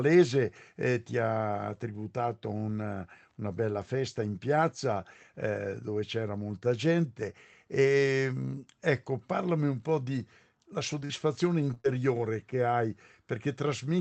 Cavalese eh, ti ha tributato un, una bella festa in piazza eh, dove c'era molta gente. E, ehm, ecco, parlami un po' di la soddisfazione interiore che hai perché trasmetti